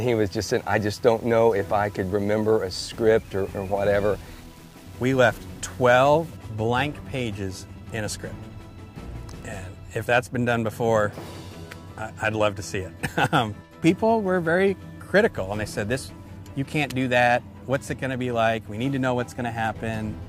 he was just saying, I just don't know if I could remember a script or, or whatever. We left 12 blank pages in a script. And if that's been done before, I'd love to see it. Um, people were very critical and they said, this, you can't do that. What's it gonna be like? We need to know what's gonna happen.